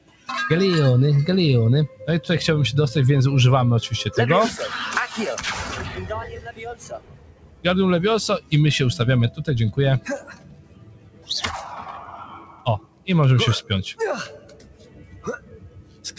Galeony, galeony. No i tutaj chciałbym się dostać, więc używamy oczywiście tego. Gardium Leviosa i my się ustawiamy tutaj, dziękuję. O, i możemy się wspiąć.